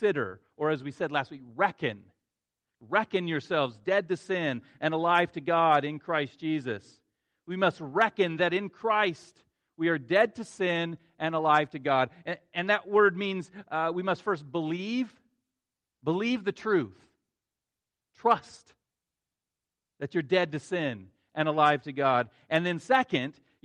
consider or as we said last week, reckon reckon yourselves dead to sin and alive to God in Christ Jesus. We must reckon that in Christ we are dead to sin and alive to God. And, and that word means uh, we must first believe, believe the truth, trust that you're dead to sin and alive to God. And then, second,